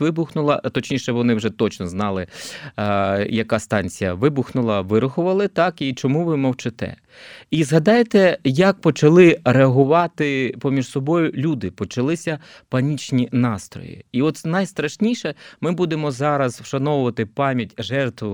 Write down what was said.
вибухнула, е, точніше, вони вже точно знали, е, яка станція вибухнула, вирухували так і чому ви мовчите. І згадайте, як почали реагувати поміж собою люди, почалися панічні настрої. І от найстрашніше, ми будемо зараз вшановувати пам'ять жертву